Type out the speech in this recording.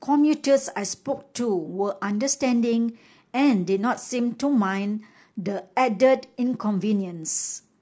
commuters I spoke to were understanding and did not seem to mind the added inconvenience